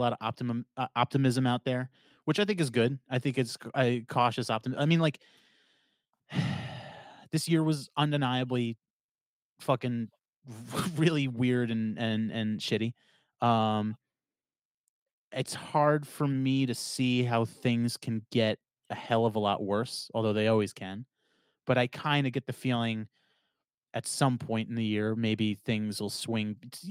lot of optimum uh, optimism out there, which I think is good. I think it's a cautious optimism. I mean, like this year was undeniably fucking really weird and and and shitty. Um, it's hard for me to see how things can get a hell of a lot worse, although they always can but I kind of get the feeling at some point in the year, maybe things will swing. You